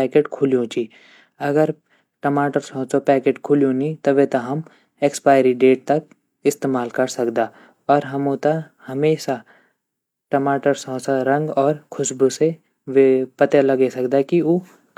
पैकेट खुल्लयूँ ची अगर टमाटर सॉसो पैकेट खुल्लयूँ नी त वेता हम एक्सपैरी डेट तक इस्तेमाल कर सकदा और हमू त हमेशा टमाटर सॉसा रंग और खुस्बू से वे पता लगे सकदा की ऊ